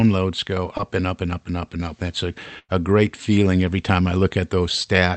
downloads go up and up and up and up and up. That's a, a great feeling every time I look at those stats,